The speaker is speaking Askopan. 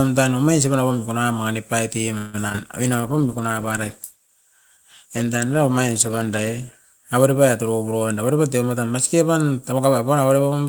oinon tan omain sibena oun mikuna mangi nip pait i manan oin nam ukun mikuna parait en dan na omait isop wan dai'e avere pan atoro rou wan, avere pan teio noa tan masike apan ta moko wan apan avere apaun